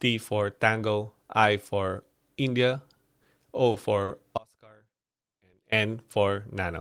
T for Tango, I for India, O for N for Nano.